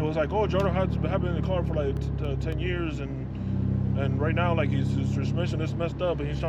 was like, oh, Jordan has been in the car for like t- t- uh, ten years, and and right now like his, his transmission is messed up, and he's trying